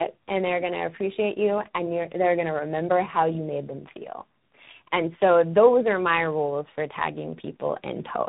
it and they're gonna appreciate you and they're gonna remember how you made them feel. And so those are my rules for tagging people in